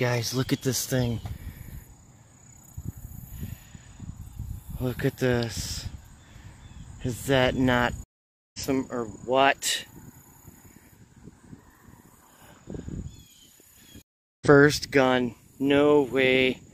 guys, look at this thing. Look at this. Is that not awesome or what? first gun. No way.